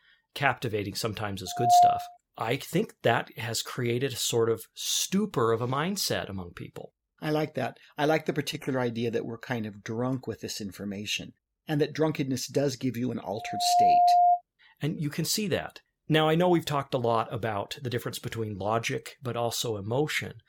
captivating sometimes as good stuff. I think that has created a sort of stupor of a mindset among people. I like that. I like the particular idea that we're kind of drunk with this information and that drunkenness does give you an altered state. And you can see that. Now, I know we've talked a lot about the difference between logic but also emotion,